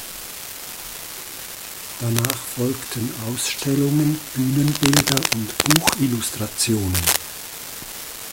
Danach folgten Ausstellungen, Bühnenbilder und Buchillustrationen.